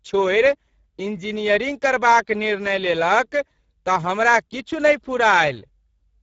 छोड़ि इंजीनियरिंग करबाक निर्णय लेलक तँ हमरा किछु नहि फुरायल।